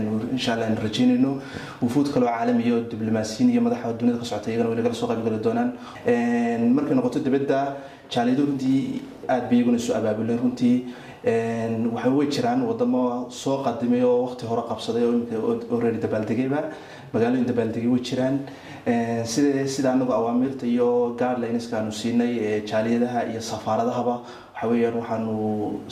aynu insha alla aynu rajeynayno wufuud kaloo caalamiyo diblomaasiyiin iyo madaxa duniyada ka socota iyagana way soo qaybgali doonaan markay noqoto dibadda jaaliyadu runtii aada bay iyaguna soo abaabuleen runtii waxa way jiraan wadamo soo qadimay oo waqti hore qabsaday oo imika already dabaaldegayba magaalooyin dabaaldegyo way jiraan eh, sida sida anagu awaamiirta ah, iyo guidelinska aanu siinay ee eh, jaaliyadaha iyo safaaradahaba waxa weyaan waxaanu